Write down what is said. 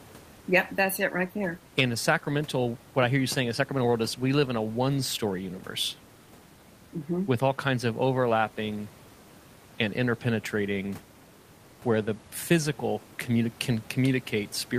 Yep, that's it right there. In a sacramental, what I hear you saying, a sacramental world is we live in a one story universe mm-hmm. with all kinds of overlapping and interpenetrating where the physical communi- can communicate